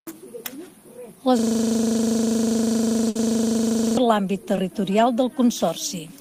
Les tot l'àmbit territorial del Consorci.